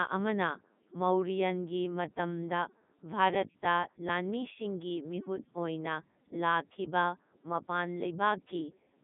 ꯑꯃꯅ ꯃꯧꯔꯤꯌꯟꯒꯤ ꯃꯇꯝꯗ ꯚꯥꯔꯠꯇ ꯂꯥꯟꯃꯤꯁꯤꯡꯒꯤ ꯃꯤꯍꯨꯠ ꯑꯣꯏꯅ ꯂꯥꯛꯈꯤꯕ ꯃꯄꯥꯟ ꯂꯩꯕꯥꯛꯀꯤ